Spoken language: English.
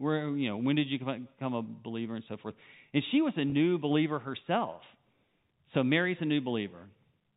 where, you know, when did you become a believer and so forth? And she was a new believer herself. So Mary's a new believer.